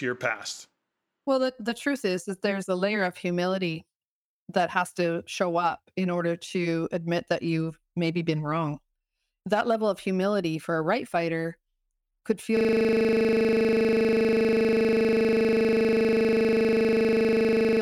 your past. Well, the, the truth is that there's a layer of humility that has to show up in order to admit that you've maybe been wrong. That level of humility for a right fighter could feel the